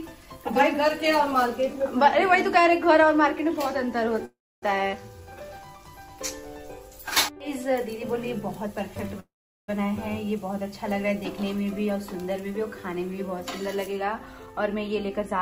तो भाई घर के और मार्केट अरे वही तो कह रहे घर और मार्केट में बहुत अंतर होता है दीदी बोली बहुत परफेक्ट बनाए हैं ये बहुत अच्छा लग रहा है देखने में भी और सुंदर में भी और खाने में भी बहुत सुंदर लगेगा और मैं ये लेकर जा